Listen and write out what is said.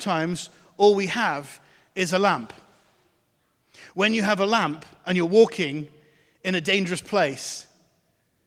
Sometimes all we have is a lamp. When you have a lamp and you're walking in a dangerous place,